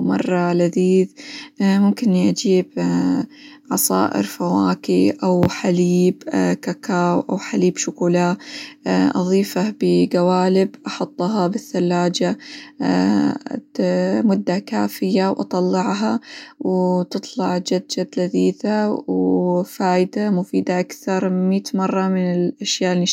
لذيذ، ممكن إني أجيب عصائر، فواكه، أو حليب كاكاو، أو حليب شوكولاه.، أظيفه بقوالب، أحطها بالثلاجة مدة كافية، وأطلعها، وتطلع جد جد لذيذة، وفايدة، مفيدة أكثر مية مرة من الأشياء اللي